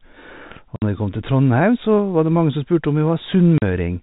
Og når jeg kom til Trondheim, så var det mange som spurte om jeg var sunnmøring.